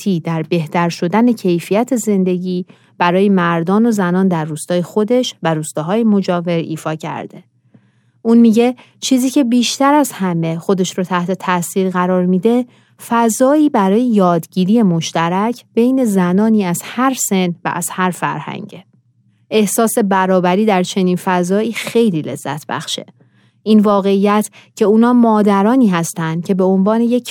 در بهتر شدن کیفیت زندگی برای مردان و زنان در روستای خودش و روستاهای مجاور ایفا کرده. اون میگه چیزی که بیشتر از همه خودش رو تحت تاثیر قرار میده فضایی برای یادگیری مشترک بین زنانی از هر سن و از هر فرهنگه. احساس برابری در چنین فضایی خیلی لذت بخشه. این واقعیت که اونا مادرانی هستند که به عنوان یک